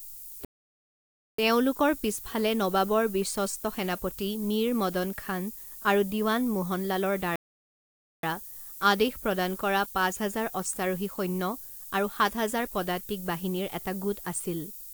তেওঁলোকৰ পিছফালে নৱাবৰ বিশ্বস্ত সেনাপতি মীৰ মদন খান আৰু দিৱান মোহনলালৰ দ্বাৰা আদেশ প্ৰদান কৰা পাঁচ হাজাৰ অশ্বাৰোহী সৈন্য আৰু সাত হাজাৰ পদাতিক বাহিনীৰ এটা গোট আছিল।